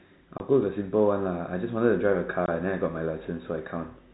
I will go with a simple one lah I just wanted to drive a car and then I got my licence so I count